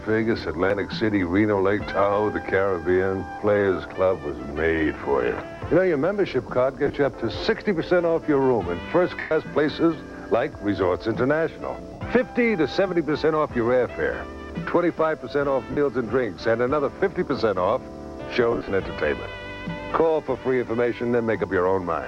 Vegas, Atlantic City, Reno, Lake Tahoe, the Caribbean, Players Club was made for you. You know, your membership card gets you up to 60% off your room in first-class places like Resorts International, 50 to 70% off your airfare, 25% off meals and drinks, and another 50% off shows and entertainment. Call for free information, then make up your own mind.